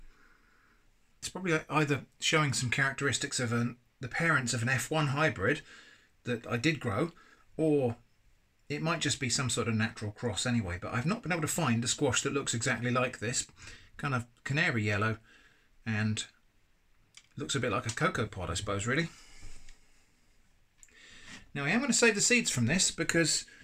it's probably either showing some characteristics of an, the parents of an F1 hybrid that I did grow, or it might just be some sort of natural cross anyway, but I've not been able to find a squash that looks exactly like this. Kind of canary yellow and Looks a bit like a cocoa pod, I suppose, really. Now I am going to save the seeds from this because